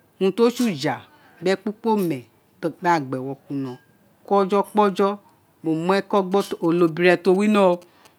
urun ti osé uja bi ekpikp me di aghan gba awo kuri ino kpọjọ kpọjọ mo mu gbe ọtọn mi onobiren ti wino